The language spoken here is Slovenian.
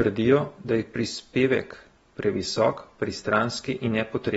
Trdijo, da je prispevek previsok, pristranski in nepotreben.